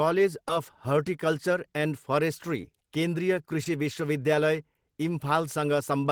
college of Horticulture and Forestry केन्द्रीय कृषि विश्वविद्यालय, इम्फालसँग सम्बद्ध